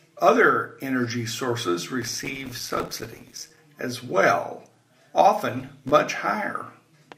Other energy sources receive subsidies as well, often much higher.